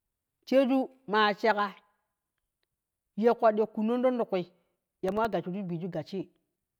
sheeju maa shega ye koɗɗi kunnondon ti kuui ya mo wa gasshoju biju gasshi